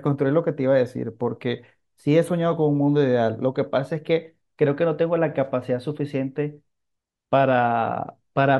reconstruir lo que te iba a decir, porque sí he soñado con un mundo ideal. Lo que pasa es que creo que no tengo la capacidad suficiente para, para